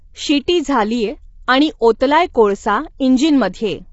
शिटी झालीय आणि ओतलाय कोळसा इंजिनमध्ये.